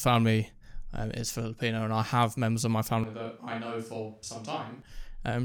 family um, is Filipino, and I have members of my family that I know for some time um,